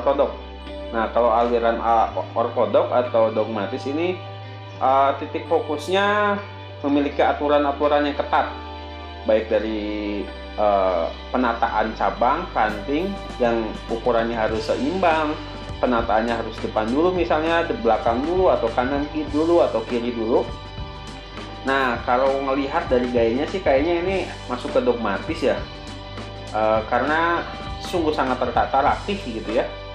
ortodok. Nah, kalau aliran ortodok atau dogmatis ini uh, titik fokusnya memiliki aturan-aturan yang ketat, baik dari uh, penataan cabang, kanting yang ukurannya harus seimbang, penataannya harus depan dulu misalnya, di belakang dulu atau kanan kiri dulu atau kiri dulu. Nah, kalau melihat dari gayanya sih kayaknya ini masuk ke dogmatis ya. Uh, karena sungguh sangat tertata rapih gitu ya